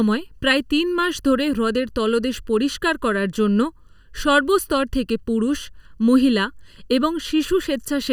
সময় প্রায় তিন মাস ধরে হ্রদের তলদেশ পরিষ্কার করার জন্য সর্বস্তর থেকে পুরুষ, মহিলা এবং শিশু স্বেচ্ছাসেবী